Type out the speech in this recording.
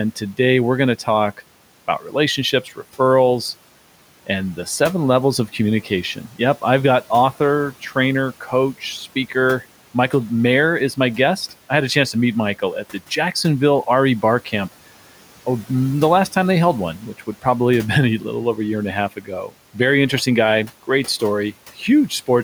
today we're going to talk about relationships, referrals, and the seven levels of communication. Yep, I've got author, trainer, coach, speaker. Michael Maher is my guest. I had a chance to meet Michael at the Jacksonville RE Bar Camp. Oh, mm, the last time they held one, which would probably have been a little over a year and a half ago. Very interesting guy, great story, huge sports